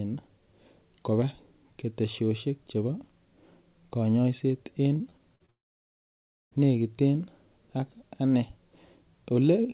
kopaa ketesosiek chebo kanyaiset en nekiten ak anee ole